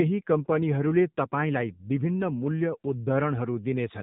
केही कम्पनीहरूले तपाईँलाई विभिन्न मूल्य उद्धरणहरू दिनेछन्।